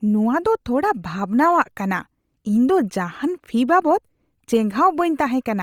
ᱱᱚᱶᱟ ᱫᱚ ᱛᱷᱚᱲᱟ ᱵᱷᱟᱵᱱᱟᱣᱟᱜ ᱠᱟᱱᱟ ᱾ ᱤᱧ ᱫᱚ ᱡᱟᱦᱟᱱ ᱯᱷᱤ ᱵᱟᱵᱚᱫ ᱪᱮᱸᱜᱷᱟᱣ ᱵᱟᱹᱧ ᱛᱟᱦᱮᱸ ᱠᱟᱱᱟ